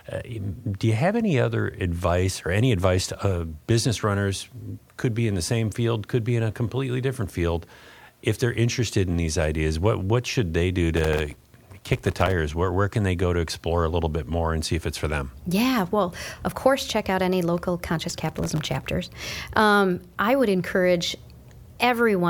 Uh, do you have any other advice or any advice to uh, business runners? Could be in the same field, could be in a completely different field. If they're interested in these ideas, what what should they do to kick the tires? Where, where can they go to explore a little bit more and see if it's for them? Yeah, well, of course, check out any local conscious capitalism chapters. Um, I would encourage everyone.